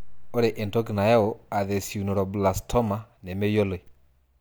Ore entoki nayau esthesioneuroblastoma nemeyioloi.